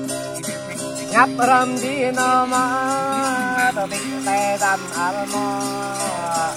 Ngap ram di nama tapi tedam alma